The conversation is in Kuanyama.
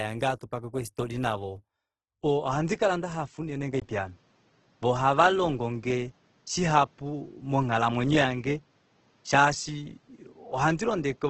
yange ngahenya hatu pakeko eestori navo ohandi kala ndahafa unene ngahelipi hano voo oha valongonge shihapu monghalamwenyo yange shaashi ohandi londeke